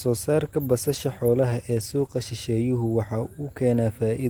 Wax-soo-saarka basasha xoolaha ee suuqa shisheeyuhu waxa uu keenaa faa�iido